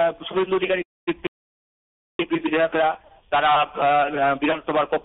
শুভেন্দু অধিকারীর নেতৃত্বে বিজেপির বিধায়করা তারা বিধানসভার কক্ষ